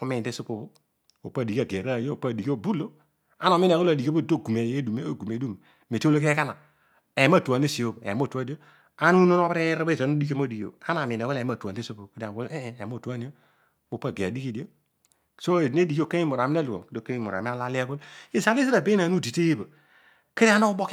miin tesiopo. Opo adighi ageiy arooyio opo adighi obo ulo ana omiinio aghol adighiobho odi tegum edum meti ologhi eghana amiin aghol em atuan teebha kaami ughol eh eh ema otuanio peedighol opo ageiy adighi dio so eedi nedighi okenya umor ami na loghom kedio okenya umor ami arol ale aghol izalezira benaau udi teebha kedio ana ubokia